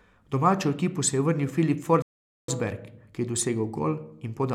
V domačo ekipo se je vrnil Filip Forsberg, ki je dosegel gol in